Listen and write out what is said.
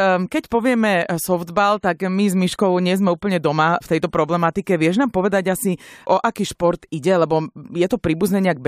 ehm, keď povieme e, softball, tak my s Myškou nie sme úplne doma v tejto problematike. Vieš nám povedať asi, o aký šport ide, lebo je to príbuzné nejak